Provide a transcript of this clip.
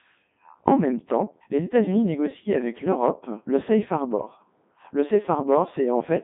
En même temps, les États-Unis négocient avec l'Europe le Safe Harbor. Le Safe Harbor, c'est en fait